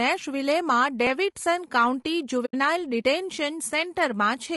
નેશવિલેમાં Davidson county juvenile detention સેન્ટરમાં છે.